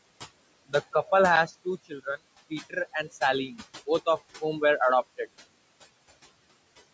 The couple had two children, Peter and Salene, both of whom were adopted.